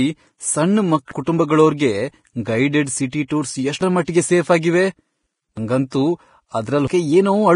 ಸಣ್ ಮಕ್ಳಿರೋ ಕುಟುಂಬಗಳೋರ್ಗೆ ಗೈಡೆಡ್ ಸಿಟಿ ಟೂರ್ಸ್ ಎಷ್ಟ್ರಮಟ್ಗೆ ಸೇಫಾಗಿವೆ? ನಂಗಂತೂ ಅದ್ರಲ್ ಹೋಗಕ್ಕೆ ಏನೋ